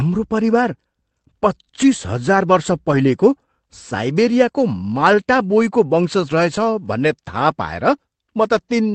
हाम्रो परिवार पच्चिस हजार वर्ष पहिलेको साइबेरियाको माल्टा बोईको वंशज रहेछ भन्ने थाहा पाएर म त